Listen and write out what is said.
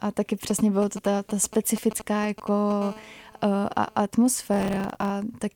a taky přesně bylo to ta, ta specifická jako uh, a atmosféra a